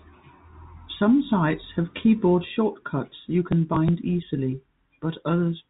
Some sites have keyboard shortcuts you can bind easily, but others